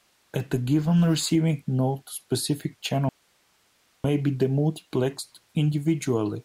At a given receiving node, specific channels may be demultiplexed individually.